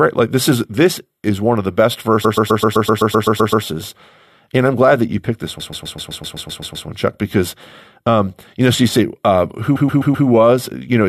great. Like this is this is one of the best verses. And I'm glad that you picked this one, Chuck, because um, you know, so you say, uh, who was, you know,